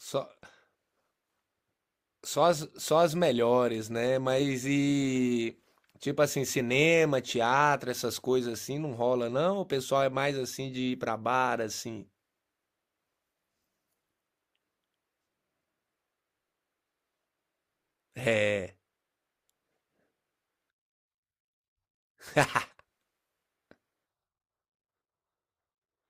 só, Só as, só as melhores, né? Mas e. Tipo assim, cinema, teatro, essas coisas assim, não rola, não? O pessoal é mais assim de ir pra bar, assim. É.